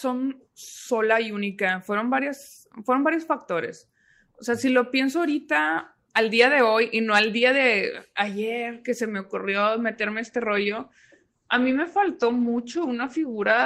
razón sola y única, fueron, varias, fueron varios factores. O sea, si lo pienso ahorita, al día de hoy y no al día de ayer que se me ocurrió meterme este rollo, a mí me faltó mucho una figura